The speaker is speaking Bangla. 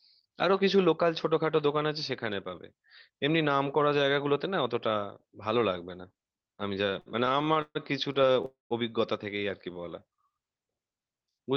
আরো কিছু লোকাল ছোটখাটো দোকান আছে সেখানে পাবে এমনি নাম করা জায়গাগুলোতে না অতটা ভালো লাগবে না আমি যা মানে আমার কিছুটা অভিজ্ঞতা থেকেই আর কি বলা